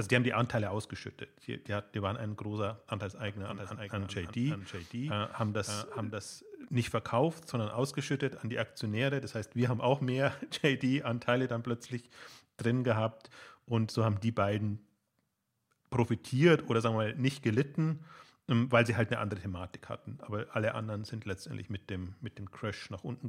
also die haben die Anteile ausgeschüttet. Die, die, hat, die waren ein großer Anteilseigner an, an, an JD, äh, haben das nicht verkauft, sondern ausgeschüttet an die Aktionäre. Das heißt, wir haben auch mehr JD-Anteile dann plötzlich drin gehabt und so haben die beiden profitiert oder sagen wir mal nicht gelitten, ähm, weil sie halt eine andere Thematik hatten. Aber alle anderen sind letztendlich mit dem, mit dem Crash nach unten